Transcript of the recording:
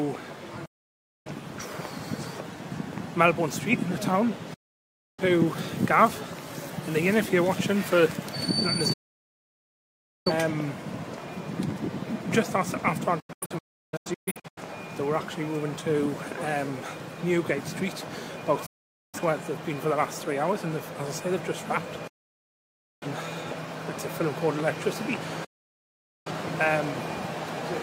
Melbourne Street in the town to Gav and Ian if you're watching for letting us Um, just after I'd got to Melbourne Street, they were actually moving to um, Newgate Street, about where they've been for the last three hours, and as I say, they've just wrapped. it's a film called Electricity, um,